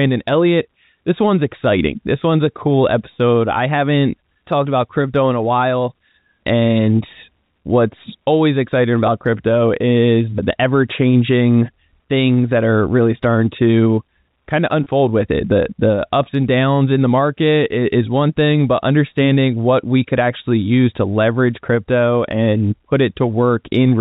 Brandon Elliott. This one's exciting. This one's a cool episode. I haven't talked about crypto in a while, and what's always exciting about crypto is the ever changing things that are really starting to kind of unfold with it. The the ups and downs in the market is one thing, but understanding what we could actually use to leverage crypto and put it to work in